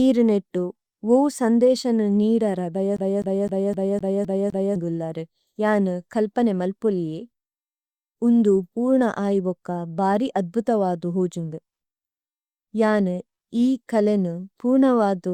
ഈരു നേതു ഉ സന്ദേസന നിദര ബയസുന്ദുല്ലരു। യാന് കല്പനേ മല്പുലി। ഉന്ദു ഊന ഐവുക ബാരി അദ്വുതവദു ഹോജുന്ദു। യാന് ഇ കലേനു ഊനവദു